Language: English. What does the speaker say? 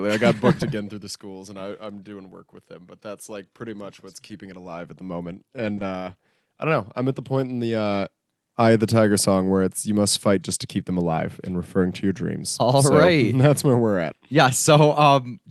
i got booked again through the schools and I, am doing work with them but that's like pretty much what's keeping it alive at the moment and uh, i don't know i'm at the point in the uh, Eye of the Tiger song where it's you must fight just to keep them alive and referring to your dreams. All so right, That's where we're at. Yeah. So um,